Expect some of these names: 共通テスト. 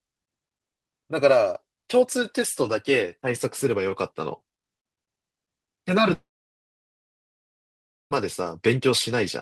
だから、共通テストだけ対策すればよかったの。ってなるまでさ、勉強しないじゃ